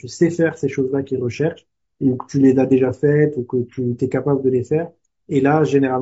sais faire ces choses-là qu'ils recherchent ou que tu les as déjà faites ou que tu es capable de les faire. Et là, généralement,